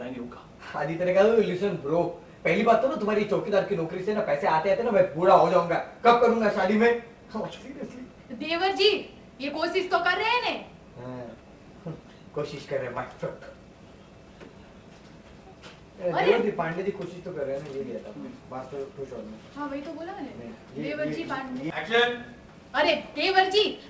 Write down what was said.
लगाएंगे उनका आदि तरह का लिसन ब्रो पहली बात तो ना तुम्हारी चौकीदार की नौकरी से ना पैसे आते आते ना मैं बूढ़ा हो जाऊंगा कब करूंगा शादी में हाँ, देवर जी ये कोशिश तो कर रहे हैं हाँ, हम्म, कोशिश कर रहे हैं जी पांडे जी कोशिश तो कर रहे हैं ना ये लिया था बात तो खुश हो हाँ वही तो बोला मैंने देवर जी पांडे एक्शन अरे केवर जी